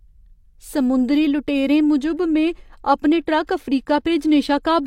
समुंदरी लुटेरें मूजब में अपने ट्रक अफ्रीका भेजने शा